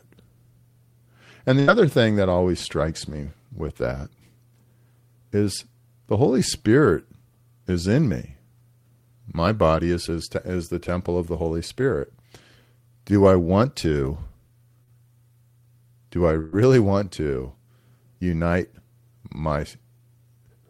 And the other thing that always strikes me with that is the Holy Spirit is in me. My body is, is, is the temple of the Holy Spirit. Do I want to do I really want to unite my